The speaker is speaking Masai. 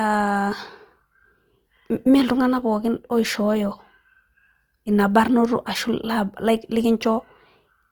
mee iltunganak pookin oishoyoo ina barboto ashuu likincho